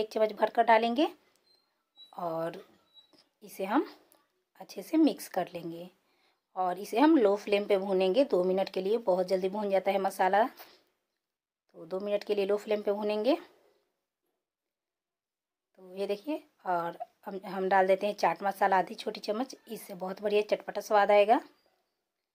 एक चम्मच भरकर डालेंगे और इसे हम अच्छे से मिक्स कर लेंगे और इसे हम लो फ्लेम पे भूनेंगे दो मिनट के लिए बहुत जल्दी भून जाता है मसाला तो दो मिनट के लिए लो फ्लेम पे भूनेंगे तो ये देखिए और हम हम डाल देते हैं चाट मसाला आधी छोटी चम्मच इससे बहुत बढ़िया चटपटा स्वाद आएगा